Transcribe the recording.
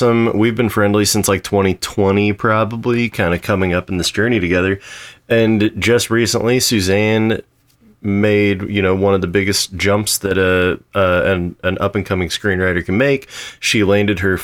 awesome. We've been friendly since like 2020, probably, kind of coming up in this journey together. And just recently, Suzanne made you know one of the biggest jumps that a, an, an up and coming screenwriter can make. She landed her